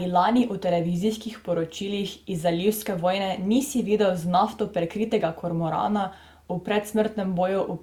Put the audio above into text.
lani v televizijskih poročilih iz zalivske vojne nisi videl z nafto prekritega kormorana v predsmrtnem boju v